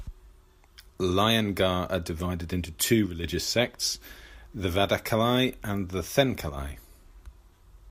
Iyengar are divided into two religious sects, the Vadakalai and the Thenkalai.